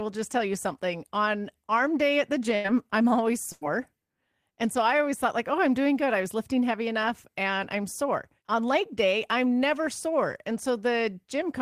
will just tell you something. On arm day at the gym, I'm always sore. And so I always thought, like, oh, I'm doing good. I was lifting heavy enough and I'm sore. On leg day, I'm never sore. And so the gym